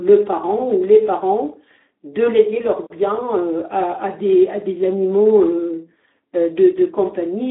le parent ou les parents de léguer leurs biens euh, à, à des, à des animaux euh, euh, de, de compagnie,